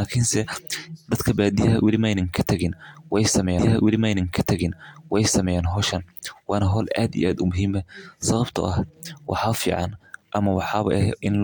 laakiinse dadka badiyaa weli maine ka tagin way sameeyaan hawshaan. Waanu hol aadi aad u muhiime sababtoo ah wax fiicaan ama wax xaba eh in